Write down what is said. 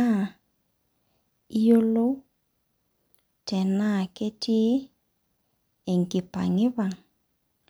naa iyiolou tena ketii enkipang'ipang'